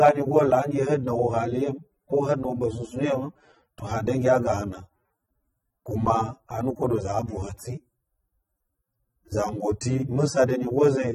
ga nyigo la nɗye he dna wo hli wye mko he dna wo ɓesnsnu wye m, to ha den gi aga hna na, kuma anuko doza ga bu he tsi. Zangoti misa de nyigoza yi